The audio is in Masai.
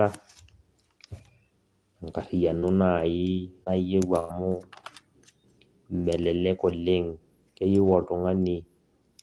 enkarriyiano nai nayieu amu melelek oleng, keyieu oltung'ani